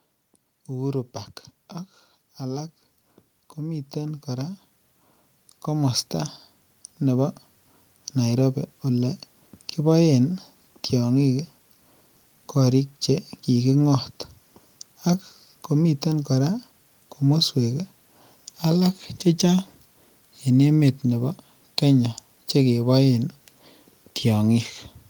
Uhuru park ak alak komiten komosta nebo Nairobi Ole kiboen tiongik korik Che kikingot ak komiten kora komoswek alak chechang en emet nebo Kenya Che keboen tiongik kakibai tiongik agenge komoswechoto ko mbuget neo ne kiriben tiongik nebo maasai mara Ole miten tiongik ab timin Che terter Cheu ngetundo ak tiongik alak komoswek alak Che kiboen tiongik ko nebo Uhuru park ak alak komiten komosta nebo Nairobi Ole kiboen tiongik korik Che kikingot ak komiten kora komoswek alak chechang en emet nebo Kenya Che keboen tiongik